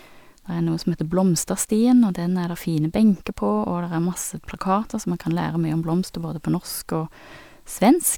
Der er noe som heter blomsterstien, og den er der fine benker på, og der er masse plakater, så man kan lære mye om blomster, både på norsk og svensk.